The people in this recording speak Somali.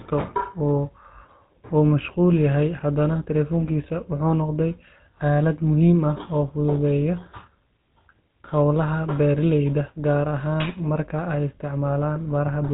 kastoo uu mashquul yahay haddana telefoonku wuxuu noqday aalad muhiim ah oo fududeysa howlaha beeraleyda gaar ahaan marka ay isticmaalaan baraha